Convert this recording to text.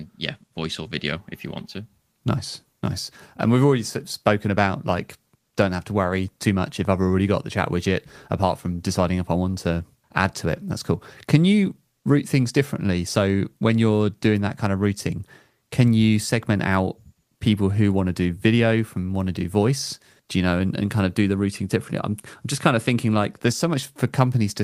yeah, voice or video if you want to. Nice, nice. And we've already spoken about like don't have to worry too much if I've already got the chat widget. Apart from deciding if I want to add to it, that's cool. Can you route things differently? So when you're doing that kind of routing, can you segment out people who want to do video from want to do voice? Do you know and, and kind of do the routing differently? I'm I'm just kind of thinking like there's so much for companies to